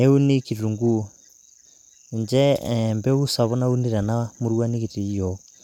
neuni kitunguu ninche empeku sapuk nauni tena murua nikitii yiook.